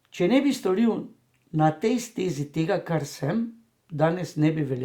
Če ne bi storil na tej stezi tega, kar sem, danes ne bi